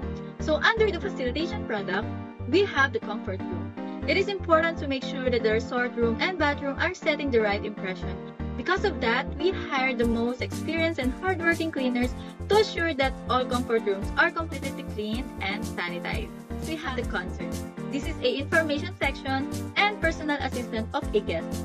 So, under the facilitation product, we have the comfort room. It is important to make sure that the resort room and bathroom are setting the right impression. Because of that, we hire the most experienced and hardworking cleaners to assure that all comfort rooms are completely cleaned and sanitized. Next, we have the concierge. This is a information section and personal assistant of a guest.